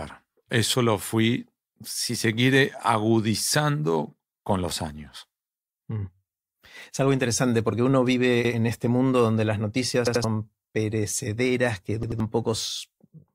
Eso lo fui, si se agudizando con los años. Mm. Es algo interesante porque uno vive en este mundo donde las noticias son perecederas, que duran pocos